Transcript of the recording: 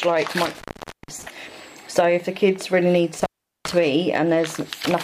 like So if the kids really need to eat and there's